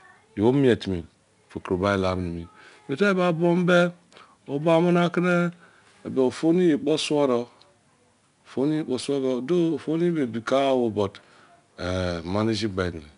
yo mie timi fe koro bai la mininim, biseye ba buo mu beh oba mu nakene ofoni ye kpo suo doh ofoni ye kpo suo doh although ofono ye ebikagha oh but manage gbe mi,